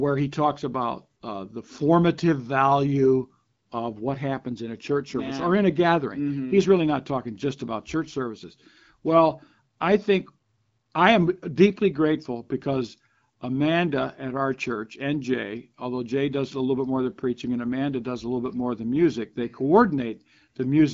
where he talks about uh, the formative value of what happens in a church service yeah. or in a gathering. Mm-hmm. He's really not talking just about church services. Well, I think I am deeply grateful because Amanda at our church and Jay, although Jay does a little bit more of the preaching and Amanda does a little bit more of the music, they coordinate the music